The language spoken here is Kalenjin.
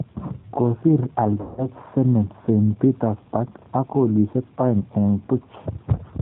Kosir Anderlecht Zenit St. Petersburg ak kolisyek aeng eng puch